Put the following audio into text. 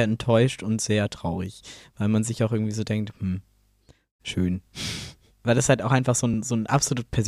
enttäuscht und sehr traurig, weil man sich auch irgendwie so denkt, hm, schön. Weil das halt auch einfach so ein, so ein absolut